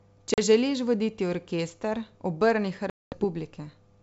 Če želiš voditi orkester, obrni hrbet publiki.